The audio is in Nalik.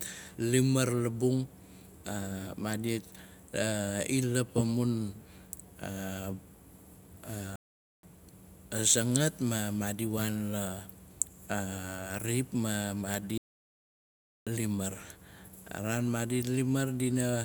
limar labung. Maadit i lap amun zangat ma maadi waan lar rip ma maadit limar. A naan, maadi limar, dima